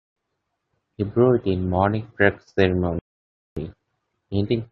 He is buried in Morningside Cemetery, Edinburgh,